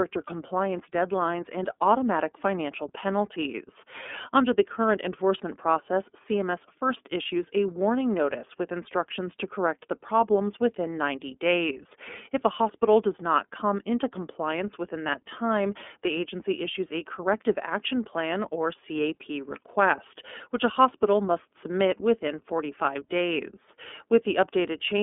stricter compliance deadlines and automatic financial penalties. Under the current enforcement process, CMS first issues a warning notice with instructions to correct the problems within 90 days. If a hospital does not come into compliance within that time, the agency issues a corrective action plan or CAP request, which a hospital must must submit within 45 days. With the updated